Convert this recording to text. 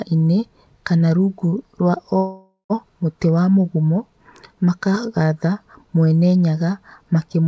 kĩrĩma-inĩ kana rungu rwa o mũti wa mũgumo makagatha Mwene Nyaga